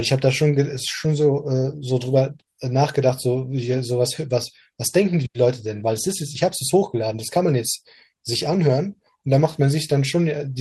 ich habe da schon, ge- schon so, äh, so drüber äh, nachgedacht, so, wie- so was, was, was denken die Leute denn? Weil es ist jetzt, ich habe es jetzt hochgeladen, das kann man jetzt sich anhören und da macht man sich dann schon äh,